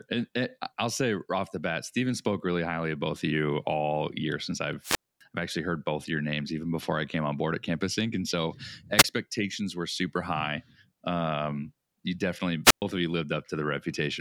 and, I'll say off the bat, Steven spoke really highly of both of you all year since I've I've actually heard both your names even before I came on board at Campus Inc. And so expectations were super high. Um, you definitely both of you lived up to the reputation